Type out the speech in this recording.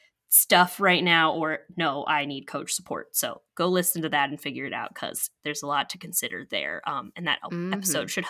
stuff right now or no i need coach support so go listen to that and figure it out because there's a lot to consider there um, and that mm-hmm. episode should